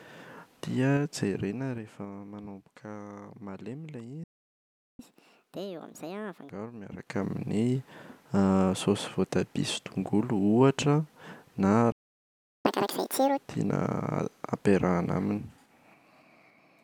dia jerena rehefa manomboka malemy ilay izy dia eo amin’izay an, afangaro miaraka amin’ny saosy voatabia sy tongolo ohatra na arakarak’izay tsiro tiana ampiarahana aminy